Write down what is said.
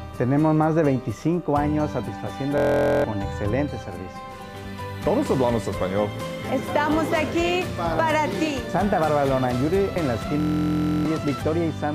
Tenemos más de 25 años satisfaciendo con excelente servicio. Todos hablamos español. Estamos aquí para, ti. Santa Bárbara Loan Jury en la esquina calles Victoria y Santa